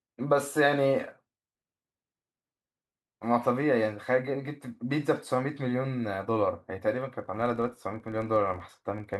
بس يعني ما طبيعي يعني تخيل جي- جبت بيتزا ب 900 مليون دولار هي تقريبا كانت عامله لها دلوقتي 900 مليون دولار لما حسبتها من كام